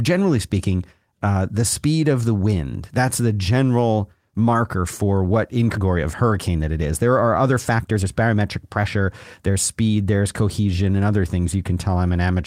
generally speaking, uh, the speed of the wind. That's the general marker for what increases category of hurricane that it is. There are other factors. There's barometric pressure, there's speed, there's cohesion, and other things. You can tell I'm an amateur